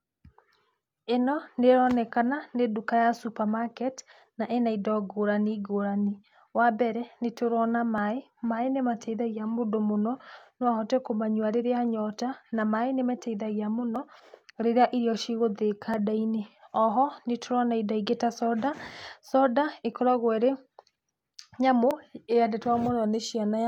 Ĩno, nĩronekana ni nduka ya supermarket, na ĩna indo ngũrani ngũrani. Wa mbere nĩtũrona maĩ, maĩ nĩmateithagia mũndũ mũno, no ũhote kũmanyua rĩrĩa anyota, na maĩ nĩmateithagia mũno rĩrĩa irio cigũthĩika nda-inĩ. O ho nĩtũrona indo ingĩ ta conda, conda ĩkoragwo ĩrĩ nyamũ yendetwo mũno nĩ ciana